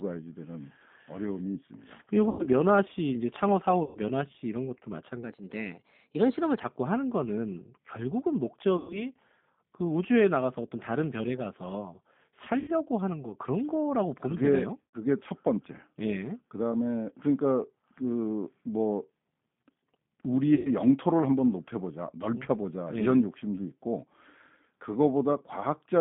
가야지 되는 어려움이 있습니다. 이번에 그 면화 씨 이제 창호 사호의 면화 씨 이런 것도 마찬가지인데 이런 실험을 자꾸 하는 거는 결국은 목적이 그 우주에 나가서 어떤 다른 별에 가서 살려고 하는 거 그런 거라고 보면 그게, 되나요? 그게 첫 번째. 예. 그다음에 그러니까 그뭐 우리의 영토를 한번 높여보자, 넓혀보자 음. 이런 네. 욕심도 있고 그거보다 과학자들을